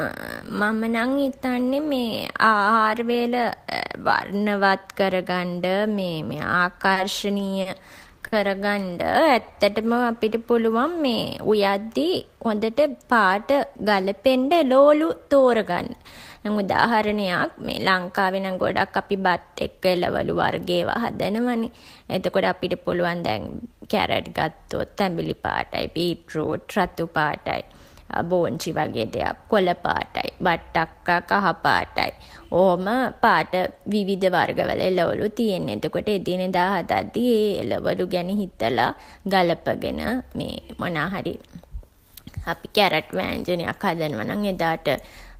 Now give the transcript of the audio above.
මම නම් හිතන්නේ ආහාර වේල වර්ණවත් කරගන්ඩ ආකර්ෂණීය කරගන්ඩ ඇත්තටම අපිට පුළුවන් උයද්දී හොඳට පාට ගැළපෙන්ඩ එලෝලු තෝරාගන්න. දැන් උදාහරණයක් මේ ලංකාවේ නම් අපි බත් එක්ක එළවලු වර්ග ඒවා හදනවා නේ. එතකොට අපිට පුළුවන් දැන් කැරට් ගත්තොත් තැඹිලි පාටයි. බීට් රූට් රතු පාටයි. බෝංචි වගේ දෙයක් කොළ පාටයි. වට්ටක්කා කහ පාටයි. ඔහොම පාට විවිධ වර්ග වල එළවලු තියෙන්නේ. එතකොට එදිනෙදා හදද්දී ඒ එළවලු ගැන හිතලා ගළපගෙන මොනාහරි අපි කැරට් ව්‍යාංජනයක් හදනවා නම් එදාට